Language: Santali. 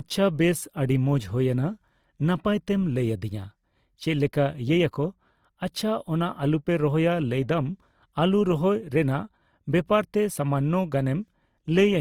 ᱟᱪᱪᱷᱟ ᱵᱮᱥ ᱟᱹᱰᱤ ᱢᱚᱸᱡᱽ ᱦᱳᱭᱮᱱᱟ ᱱᱟᱯᱟᱭ ᱛᱮᱢ ᱞᱟᱹᱭ ᱟᱹᱫᱤᱧᱟ ᱪᱮᱫ ᱞᱮᱠᱟ ᱤᱭᱟᱹ ᱭᱟᱠᱚ ᱾ ᱟᱪᱪᱷᱟ ᱚᱱᱟ ᱟᱞᱩ ᱯᱮ ᱨᱚᱦᱚᱭᱟ ᱞᱟᱹᱭ ᱫᱟᱢ ᱟᱞᱩ ᱨᱚᱦᱚᱭ ᱨᱮᱱᱟᱜ ᱵᱮᱯᱟᱨ ᱛᱮ ᱥᱟᱢᱟᱱᱱᱚ ᱜᱟᱱᱮᱢ ᱞᱟᱹᱭᱟᱧᱟᱢ